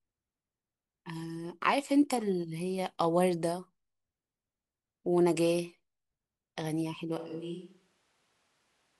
آه، عارف انت اللي هي آه، وردة ونجاة اغانيها حلوه قوي